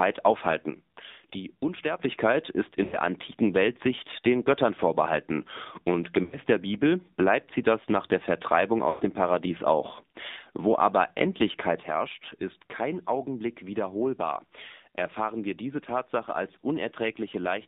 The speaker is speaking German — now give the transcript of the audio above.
Zeit aufhalten. Die Unsterblichkeit ist in antiken Weltsicht den Göttern vorbehalten und gemäß der Bibel bleibt sie das nach der Vertreibung aus dem Paradies auch. Wo aber Endlichkeit herrscht, ist kein Augenblick wiederholbar. Erfahren wir diese Tatsache als unerträgliche